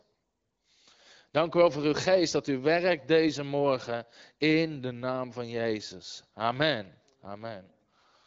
Dank u wel voor uw geest dat u werkt deze morgen in de naam van Jezus. Amen. Amen.